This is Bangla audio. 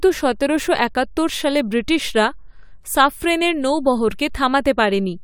সতেরোশো একাত্তর সালে ব্রিটিশরা সাফ্রেনের নৌবহরকে থামাতে পারেনি।